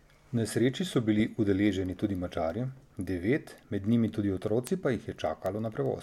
V nesreči so bili udeleženi tudi Madžari, devet, med njimi tudi otroci, pa jih je čakalo na prevoz.